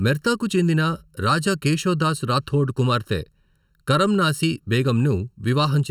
మెర్తాకు చెందిన రాజా కేషో దాస్ రాథోడ్ కుమార్తె కరమ్నాసి బేగంను వివాహం